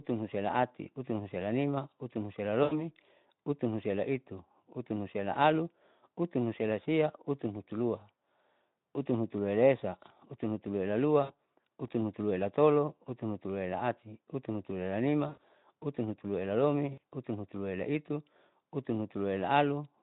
utunusaela ati, utunusaela nima, utunusaela lomi, utunusaela itu, utunusaela alu, utunusaela sia, utunhutulua, utunhutuluaela esa, utunhutuluaela lua, utunhutuluaela tolo, utunhutuluaela ati, utunhutuluaela nima, utunhutuluaela lomi, utunhutuluaela itu, utunhutuluaela alu,